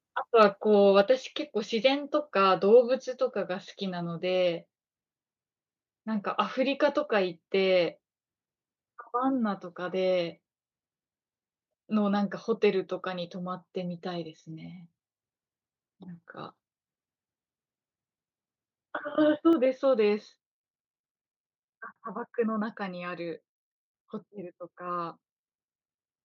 あとはこう、私結構自然とか動物とかが好きなので、なんかアフリカとか行って、サバンナとかでのなんかホテルとかに泊まってみたいですね。なんか、あーそうです、そうです。砂漠の中にあるホテルとか